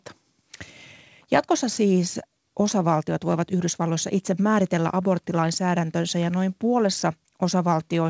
Jatkossa siis osavaltiot voivat Yhdysvalloissa itse määritellä aborttilainsäädäntönsä ja noin puolessa osavaltioista